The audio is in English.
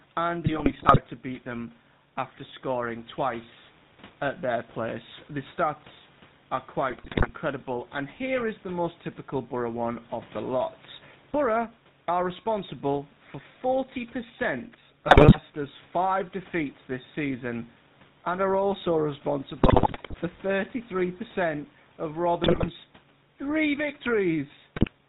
and the only side to beat them after scoring twice at their place. The stats are quite incredible, and here is the most typical Boro one of the lot. Boro are responsible for 40% of Leicester's five defeats this season and are also responsible for 33% of Rotherham's three victories